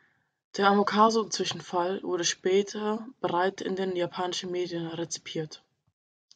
Der „Amakasu-Zwischenfall“ wurde später breit in den japanischen Medien rezipiert.